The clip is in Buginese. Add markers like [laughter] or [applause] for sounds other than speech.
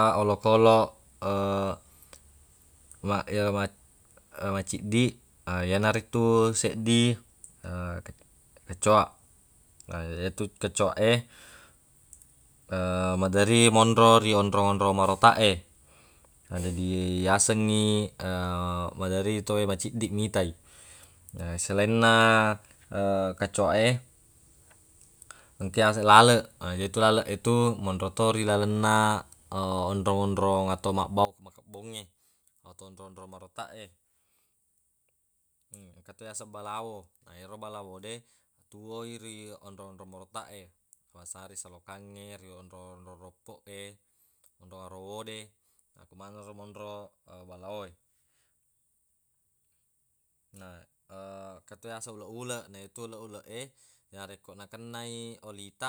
olokoloq [hesitation] ma- [hesitation] maciddiq ayanaritu seddi [hesitation] kecoa na yetu kecoa e [hesitation] maderri monro ri onro-onrong marotaq e [noise] jadi yasengngi [hesitation] maderri tawwe maciddiq mitai na selainna [hesitation] kecoa e engka yaseng laleq yetu laleq e tu monro to ri lalenna onro-onrong atu mabbau makebbongnge atau onro-onrong marotaq e engka to yaseng balawo na yero balawo de tuwoi ri onro-onrong marotaq e bangsana ri salokangnge ri onro-onrong roppo e onrong arowo de akku maneng ro monro [hesitation] balawo e na [hesitation] engka to yaseng uleq-uleq na yetu uleq-uleq e narekko nakennai oli taq